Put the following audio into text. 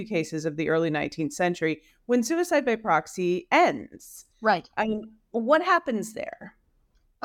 cases of the early 19th century when suicide by proxy ends right i mean what happens there